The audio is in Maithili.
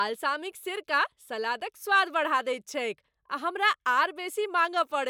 बाल्सामिक सिरका सलादक स्वाद बढ़ा दैत छैक आ हमरा आर बेसी माङ्गय